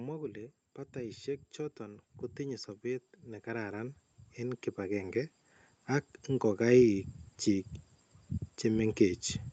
Kamwa kole batayisyeek choton kotinye sobeet nekararan en kipagenge ak ngokaik chik chemengech